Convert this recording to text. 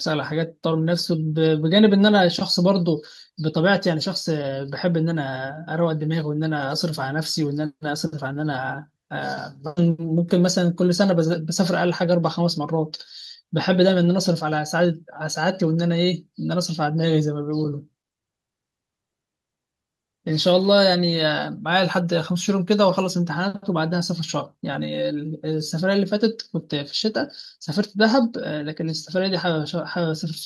أشتغل على حاجات تطور من نفسي ب- بجانب إن أنا شخص برضه بطبيعتي يعني شخص آه، بحب إن أنا أروق دماغي وإن أنا أصرف على نفسي وإن أنا أصرف على إن أنا آه، ممكن مثلا كل سنة بز- بسافر أقل حاجة أربع خمس مرات بحب دايما ان انا اصرف على سعادة على سعادتي وان انا ايه ان انا اصرف على دماغي زي ما بيقولوا ان شاء الله يعني آه، معايا لحد خمس شهور كده واخلص امتحانات وبعدها اسافر شهر يعني ال- السفرية اللي فاتت كنت في الشتاء سافرت دهب آه، لكن السفرية دي حابب أش- حابب اسافر